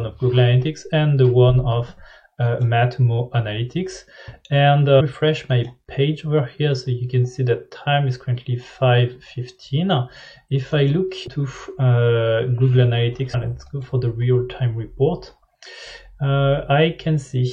of Google Analytics and the one of uh, Matomo Analytics. And refresh my page over here, so you can see that time is currently 5.15. If I look into uh, Google Analytics and let's go for the real-time report, uh, I can see